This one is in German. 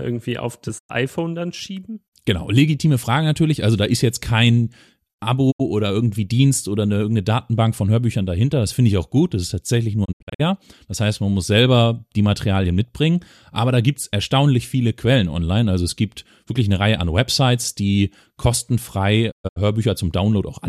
irgendwie auf das iPhone dann schieben? Genau, legitime Frage natürlich. Also da ist jetzt kein Abo oder irgendwie Dienst oder eine, irgendeine Datenbank von Hörbüchern dahinter. Das finde ich auch gut. Das ist tatsächlich nur ein Player. Das heißt, man muss selber die Materialien mitbringen. Aber da gibt es erstaunlich viele Quellen online. Also es gibt wirklich eine Reihe an Websites, die kostenfrei äh, Hörbücher zum Download auch